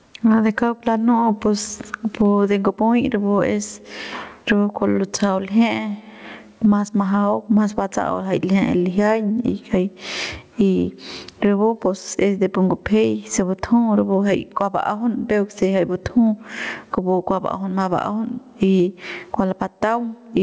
A de kauk lanu'u pus pu de ngupuy rapu es rapu kua lutsajau lje'e mas bajau mas batsa'au jay lje'e lijiañ y rapu pus es de pu ngupjei se batju rapu jay kua ba'ajaun peuk se jay batju kupu kua ba'ajaun ma ba'ajaun y kua la bataung